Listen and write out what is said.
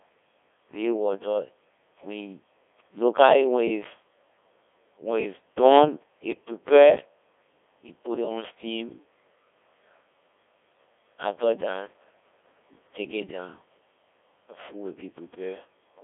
ley water when you looka it when it’s done a prepare you put ley on steam after that you take it down your food will be prepare